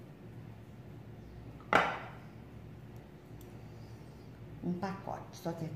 Um pacote, só que